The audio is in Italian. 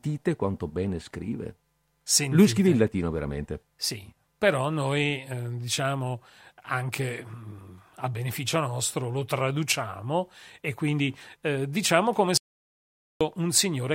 quanto bene scrive. Sentite. Lui scrive in latino veramente. Sì, però noi eh, diciamo anche mm, a beneficio nostro lo traduciamo e quindi eh, diciamo come un signore